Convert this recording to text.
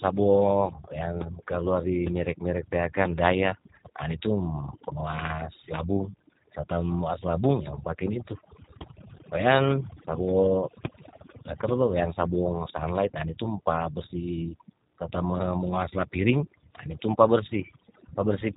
sabong yaa kaluari merek merek teakan daia anitum penguas labung satam muas labung yamopake nitu wean sabo lakerto wean sabong sunligt anitum pa bersih satamo mangoas lapiring anitum pa bersih pabersih